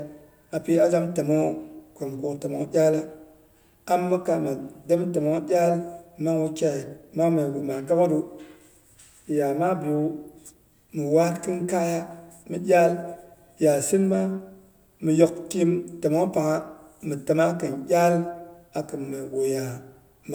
api azam təmongnwu komɨ kuk təmong iyala, am mɨ kaa mət dem təmong iyala mang wukyaiyat nang megu maa gakgem, ya mabiwu mɨ war khinkaiya mi iyal. Yusinma miyok kim təmong pangha mɨ təma. Khin iyal akin meguya